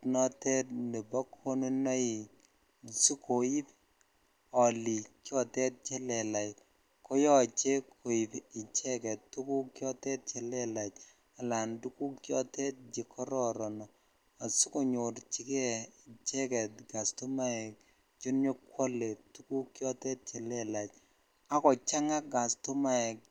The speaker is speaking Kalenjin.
nitet nebo konunoik sikoib olik chotet chelelach ko yoche koib icheket tukuk chelelach alan tukuk choton chekororon asikonyorchijei icheket custumaek chenyokwole tukuk chitet chelelach ak kochangaa custumaek